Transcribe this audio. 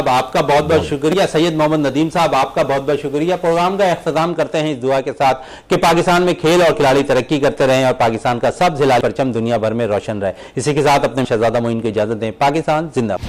आपका बहुत बहुत शुक्रिया सैयद मोहम्मद नदीम साहब आपका बहुत बहुत शुक्रिया प्रोग्राम का अख्ताम करते हैं इस दुआ के साथ कि पाकिस्तान में खेल और खिलाड़ी तरक्की करते रहें और पाकिस्तान का सब जिलाली परचम दुनिया भर में रोशन रहे इसी के साथ अपने शहजादा मोइन की इजाज़त दें पाकिस्तान जिंदाबाद